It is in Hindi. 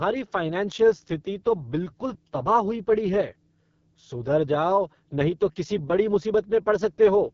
तुम्हारी फ़ाइनेंशियल स्थिति तो बिलकुल तबाह हुई पड़ी है! सुधर जाओ, नहीं तो किसी बड़ी मुसीबत में पड़ सकते हो।